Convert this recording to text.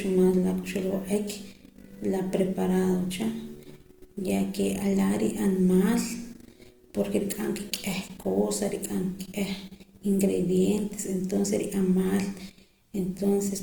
maas la k'uxb'al wa'ak la preparado cha ya ke laa' nri'an maal porke nrik'am aka k'ieh cosa nrik'am aka k'ieh ingrediente entoces nri'an maal entoces